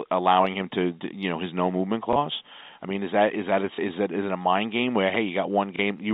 allowing him to you know his no movement clause? I mean, is that is that is, is that is it a mind game where hey, you got one game, you